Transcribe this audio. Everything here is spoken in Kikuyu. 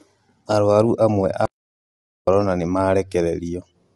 arũaru amwe korona nĩ marekererĩo.